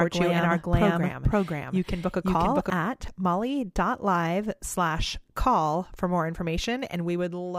you in our GLAM program. You can book a call at molly.live slash call for more information, and we would